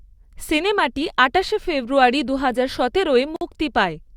সিনেমাটি আটাশে ফেব্রুয়ারি দুহাজার সতেরোয় মুক্তি পায়।